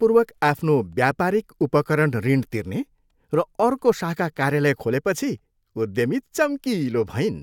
आफ्नो व्यापारिक उपकरण ऋण तिर्ने र अर्को शाखा कार्यालय खोलेपछि उद्यमी चम्किलो भइन्।